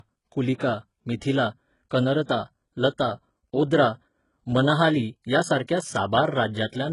कुलिका, मिथिला, कनरता, लता, ओद्रा, मनहाली ह्या सारक्या साबार राज्यांतल्यान